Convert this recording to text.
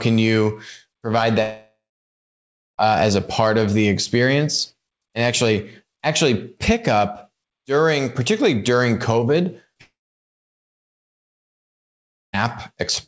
can you provide that uh, as a part of the experience? And actually, actually pickup during, particularly during COVID, app explode